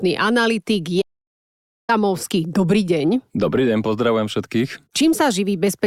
analytik Ján Adamovský. Dobrý deň. Dobrý deň, pozdravujem všetkých. Čím sa živí